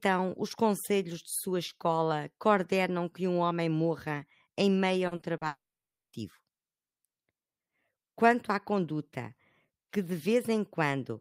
então, os conselhos de sua escola que ordenam que um homem morra em meio a um trabalho produtivo? Quanto à conduta que de vez em quando